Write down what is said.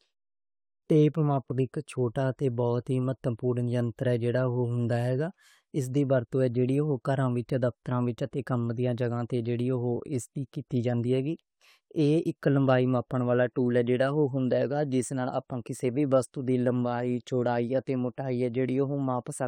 ٹیپ ماپ ایک چھوٹا تے بہت ہی متپورن جنتر ہے جڑا اوہ ہوندا ہے گا۔ اس دی برتوں جیڑی اوہ کران وچ، دفتران وچ تے کام والیاں جگہاں تے جیڑی اوہ اس دی کیتی جاندی ہے گی۔ ایک لمبائی ماپن والا ٹول ہے گا جڑا اوہ ہوندا ہے گا، جس نال اپاں کسی وی وستو دی لمبائی، چوڑائی یا موٹائی جی وی ہون ماپ